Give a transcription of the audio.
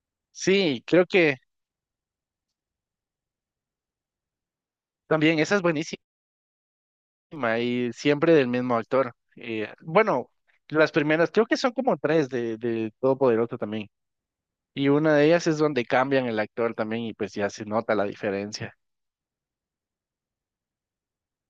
Sí, creo que también esa es buenísima y siempre del mismo actor. Eh, bueno, las primeras, creo que son como tres de, de Todopoderoso también. Y una de ellas es donde cambian el actor también y pues ya se nota la diferencia.